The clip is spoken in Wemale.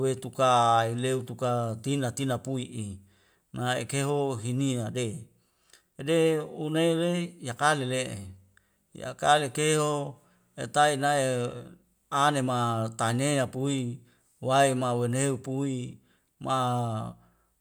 tuka hileuw tuka tina tina pui'i nae' ekeho hinia de dade unaile yakale le'e yakali keho etainai anema tanea pui wae mawaneu pui ma